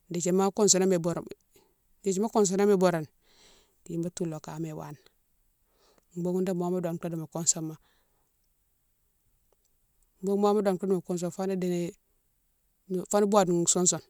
dékdi mo kousouno ma ibouroume, dékdi kousounoma ibouroune tibate tou loka mé wana boughoune doun momo dongtou dimo kousouma, boughoune momo dongtou dimo kousouma foni di nini, foni bode ni di sousoune